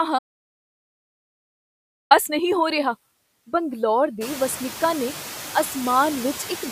ਹਾਂ ਵਿਸ਼ਵਾਸ ਨਹੀਂ ਹੋ ਰਿਹਾ! ਬੰਗਲੌਰ ਦੇ ਵਸਨੀਕਾਂ ਨੇ ਅਸਮਾਨ ਵਿੱਚ ਇੱਕ